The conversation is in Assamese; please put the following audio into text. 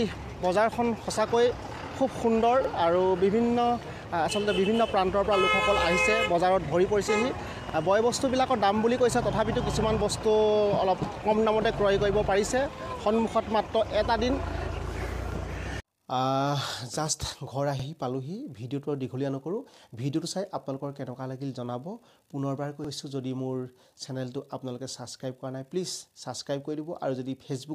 বজাৰখন সঁচাকৈ খুব সুন্দৰ আৰু বিভিন্ন আচলতে বিভিন্ন প্ৰান্তৰ পৰা লোকসকল আহিছে বজাৰত ভৰি পৰিছেহি বয় বস্তুবিলাকৰ দাম বুলি কৈছে তথাপিতো কিছুমান বস্তু অলপ কম দামতে ক্ৰয় কৰিব পাৰিছে সন্মুখত মাত্ৰ এটা দিন জাষ্ট ঘৰ আহি পালোঁহি ভিডিঅ'টো দীঘলীয়া নকৰোঁ ভিডিঅ'টো চাই আপোনালোকৰ কেনেকুৱা লাগিল জনাব পুনৰবাৰ কৈছোঁ যদি মোৰ চেনেলটো আপোনালোকে ছাবস্ক্ৰাইব কৰা নাই প্লিজ ছাবস্ক্ৰাইব কৰি দিব আৰু যদি ফেচবুকত